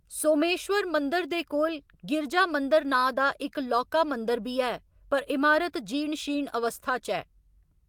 सोमेश्वर मंदर दे कोल, गिरिजा मंदर नांऽ दा इक लौह्‌‌‌का मंदर बी ऐ, पर इमारत जीर्ण शीर्ण अवस्था च ऐ।